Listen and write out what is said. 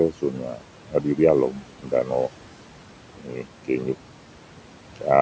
sònìà áɖi ɖíàlɔ